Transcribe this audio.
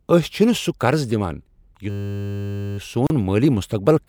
أسۍ چھ نہٕ سہ قرض نوان یس سون مٲلی مستقبل